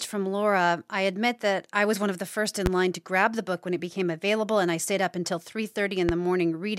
from Laura. I admit that I was one of the first in line to grab the book when it became available and I stayed up until 3:30 in the morning reading.